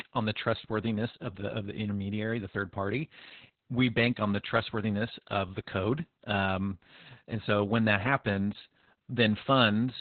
on the trustworthiness of the of the intermediary, the third party. We bank on the trustworthiness of the code. Um, and so when that happens, then funds